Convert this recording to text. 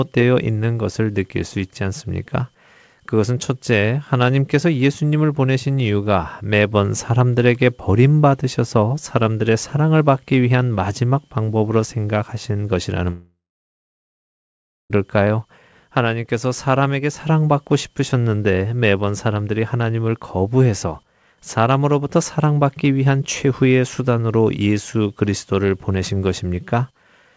있는 것을 느낄 수 있지 않습니까? 그것은 첫째, 하나님께서 예수님을 보내신 이유가 매번 사람들에게 버림받으셔서 사람들의 사랑을 받기 위한 마지막 방법으로 생각하신 것이라는 그럴까요? 하나님께서 사람에게 사랑받고 싶으셨는데 매번 사람들이 하나님을 거부해서 사람으로부터 사랑받기 위한 최후의 수단으로 예수 그리스도를 보내신 것입니까?